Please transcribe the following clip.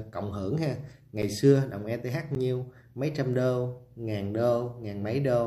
cộng hưởng ha ngày xưa đồng ETH nhiêu mấy trăm đô ngàn đô ngàn mấy đô